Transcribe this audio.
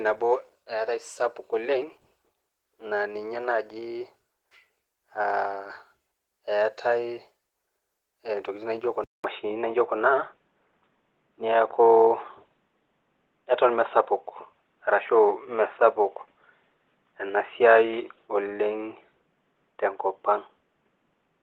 sapuk naa ninye naaji eatai intokitin naijo kuna imashinini naijo kuna, neaku eton mee sapuk ena siai oleng' te enkop ang' .